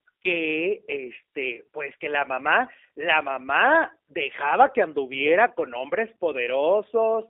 que este, pues que la mamá, la mamá dejaba que anduviera con hombres poderosos,